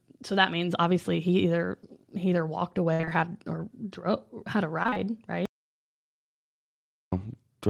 so that means obviously he either he either walked away or had or drove had a ride, right? know